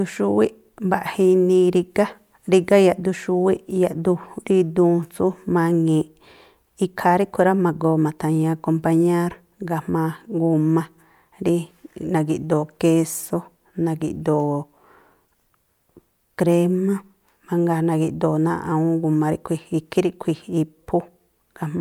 yaꞌduxúwíꞌ, mbaꞌja inii rígá, rígá yaꞌduxúwíꞌ, yaꞌdu, rí duun tsú maŋi̱iꞌ. Ikhaa ríꞌkhui̱ rá, ma̱goo ma̱tha̱ñi̱i acompañár ga̱jma̱a guma rí nagi̱ꞌdoo késó, nagi̱ꞌdoo krémá, mangaa nagi̱ꞌdoo náa̱ꞌ awúún guma ríꞌkhui̱, ikhí ríꞌkhui̱ iphú ga̱jma̱a